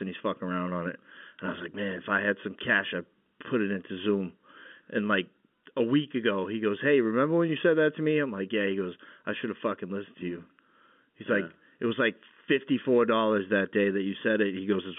and he's fucking around on it. And I was like, man, if I had some cash, I'd put it into Zoom. And like a week ago, he goes, hey, remember when you said that to me? I'm like, yeah. He goes, I should have fucking listened to you. He's yeah. like, it was like fifty four dollars that day that you said it. He goes, it's